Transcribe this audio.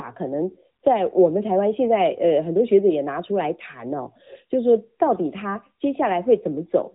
法可能在我们台湾现在，呃，很多学者也拿出来谈哦，就是说到底他接下来会怎么走。